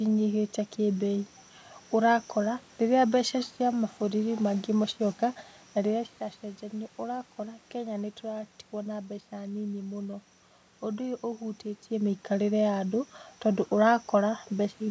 cinyihĩte kĩ mbei. Ũrakora rĩrĩa mbeca cia mabũrũri mangĩ cioka na rĩrĩa ciracenjanio ũrakora Kenya nĩ tũratigwo na mbeca nyingĩ mũno. Ũndũ ũyũ ũhutĩtie mĩikarĩre ya andũ, tondũ ũrakora mbeca